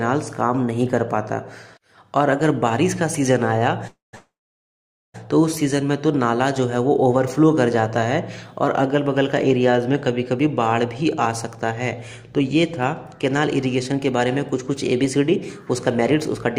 canals काम नहीं कर पाता और अगर बारिश का सीज़न आया तो उस सीज़न में तो नाला जो है वो ओवरफ्लो कर जाता है और अगल बगल का एरियाज़ में कभी कभी बाढ़ भी आ सकता है तो ये था कैनाल इरिगेशन के बारे में कुछ कुछ ए बी सी डी उसका मेरिट्स उसका